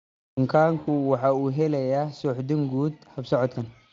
Bukaanku waxa uu helayaa suuxdin guud habsocodkan.